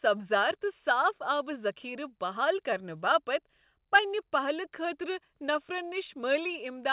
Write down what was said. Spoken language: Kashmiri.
سبزار تہٕ صاف آبہٕ ذخیرٕ بحال کرنہٕ باپتھ پنٛنہ پہلہِ خٲطرٕ نفرن نش مٲلی امداد